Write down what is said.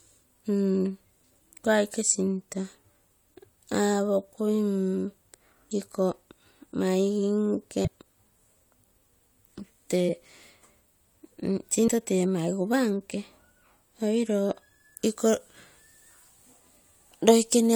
Iko aike sinto apokui iko maigim nke tee sinto tee maigupanke oiro ikoo sinto tee mai gapanke. Loikene